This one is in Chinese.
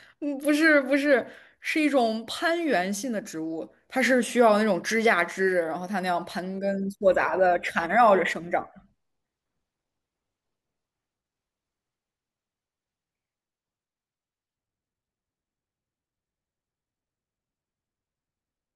嗯，不是，不是，是一种攀援性的植物，它是需要那种支架支着，然后它那样盘根错杂的缠绕着生长。